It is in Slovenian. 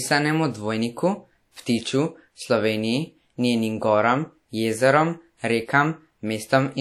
izrisanemu dvojniku, ptiču, Sloveniji, njenim goram, jezerom, rekam, mestom